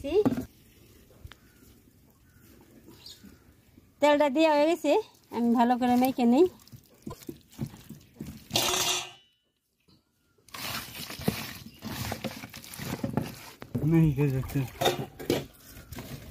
তেলটা দেওয়া হয়ে গেছে আমি ভালো করে মেখে নিই নেই कर